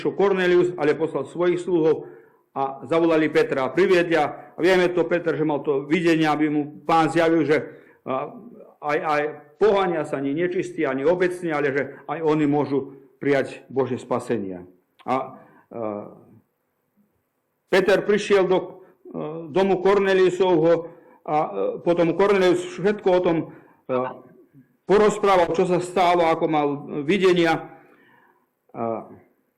Kornelius, ale poslal svojich sluhov, a zavolali Petra a priviedli a vieme to, Petr, že mal to videnie, aby mu pán zjavil, že aj, aj pohania sa ani nečistí, ani obecní, ale že aj oni môžu prijať Bože spasenia. A Peter prišiel do e, domu Korneliusovho a e, potom Kornelius všetko o tom e, porozprával, čo sa stalo, ako mal videnia